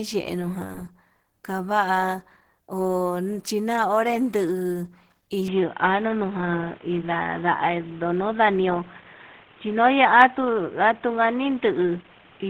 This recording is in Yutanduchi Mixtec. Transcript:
keyenu ján kava'a ochinan onren duu, iyuu anu nuján ndada nduno na iho chinoyan atuu atunanchino